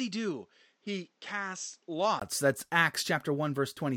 he do? he casts lots. That's Acts chapter 1, verse